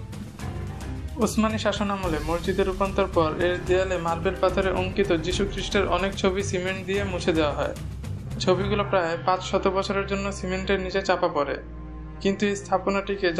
উসমানী শাসনামলে মসজিদের রূপান্তর পর এর দেয়ালে মার্বেল পাথরে অঙ্কিত যীশু খ্রিস্টের অনেক ছবি সিমেন্ট দিয়ে মুছে দেওয়া হয় ছবিগুলো প্রায় পাঁচ শত বছরের জন্য সিমেন্টের নিচে চাপা পড়ে কিন্তু এই স্থাপনাটিকে